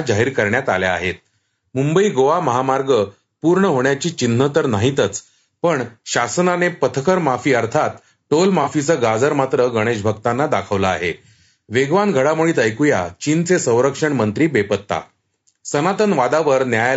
जाहीर करण्यात आल्या आहेत मुंबई गोवा महामार्ग पूर्ण होण्याची चिन्ह तर नाहीतच पण शासनाने पथकर माफी अर्थात टोल माफीचा गाजर मात्र गणेश भक्तांना दाखवलं आहे वेगवान घडामोडीत ऐकूया चीनचे संरक्षण मंत्री बेपत्ता सनातन वादावर